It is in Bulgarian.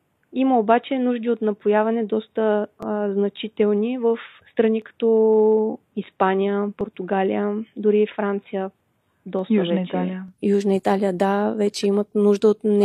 има обаче нужди от напояване доста а, значителни в страни като Испания, Португалия, дори и Франция. Доста Южна вече. Италия. Южна Италия, да, вече имат нужда от